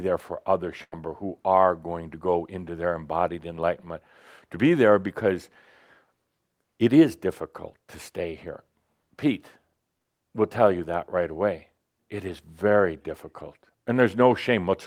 there for other Shaumbra who are going to go into their embodied enlightenment, to be there because it is difficult to stay here. Pete will tell you that right away. It is very difficult and there's no shame